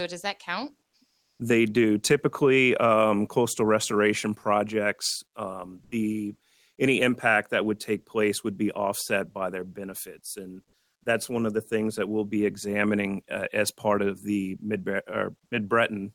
does that count? They do. Typically, um, coastal restoration projects, um, the any impact that would take place would be offset by their benefits, and that's one of the things that we'll be examining uh, as part of the Mid Breton